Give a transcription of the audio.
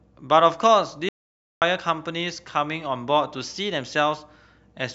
but of course this require companies coming on board to see themselves as